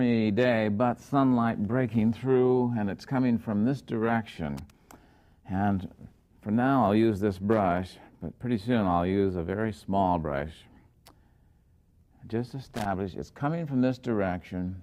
day, but sunlight breaking through, and it's coming from this direction. And for now, I'll use this brush, but pretty soon I'll use a very small brush. Just establish it's coming from this direction,